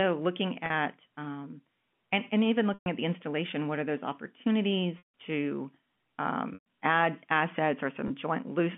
So looking at um, and and even looking at the installation, what are those opportunities to um, add assets or some joint loose